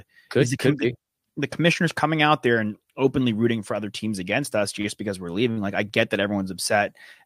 Could, could be. The commissioners coming out there and openly rooting for other teams against us just because we're leaving. Like, I get that everyone's upset,